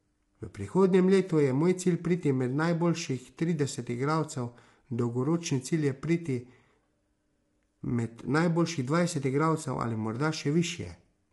V prihodnjem letu je moj cilj priti med najboljših trideset igralcev, dolgoročni cilj je priti med najboljših dvajset igralcev ali morda še višje.